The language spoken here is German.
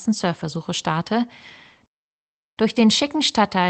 Surfversuche starte, durch den schicken Stadtteil